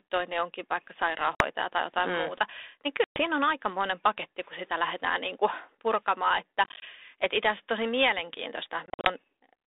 toinen onkin vaikka sairaanhoitaja tai jotain mm. muuta. Niin kyllä siinä on aikamoinen paketti, kun sitä lähdetään niinku purkamaan. Että et itse asiassa tosi mielenkiintoista. Meillä on